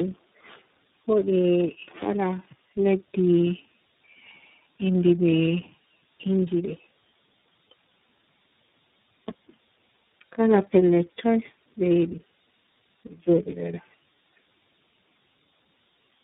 woodi kala leddi indi be ingide. Kala pellel toy be yiɗi be joodidada.